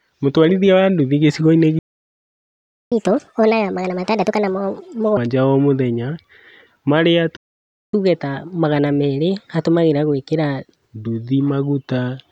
Mũtwarithia wa nduthi gĩcigo-inĩ gitũ ,onaga magana matandatũ kana mũgwanja o mũthenya, marĩa tuge ta magana merĩ atũmagĩra gwĩkĩra nduthi maguta,